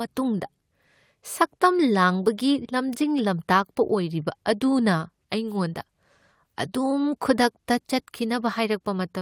ꯃꯇꯨꯡꯗ ꯁꯛꯇꯝ ꯂꯥꯡꯕꯒꯤ ꯂꯝꯖꯤꯡ ꯂꯝꯇꯥꯡꯄ ꯑꯣꯏꯔꯤꯕ ꯑꯗꯨꯅ ꯑꯩꯉꯣꯟꯗ ꯑꯗꯨꯝ ꯈꯨꯗꯛꯇ ꯆꯠꯈꯤꯅꯕ ꯍꯥꯏꯔꯛꯕ